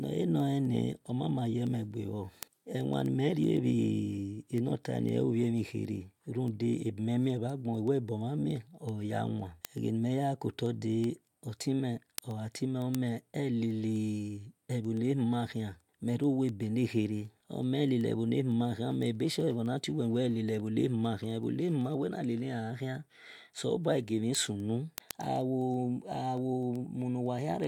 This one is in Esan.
naira orni omama yeme qave ewonimerae banatani ọovamikre rudi abimeme vaqa aweabuvami oyiwio eqanimayikobada otwime oha twemi owe elali e evonahoma hin merawaebe nikher oume elale vonahoma hin oweme a bushe oavnatwe welalivonahoma hin ehonahoma wenalalinahin oseleboa eqamisumu awọ awomuna wahirere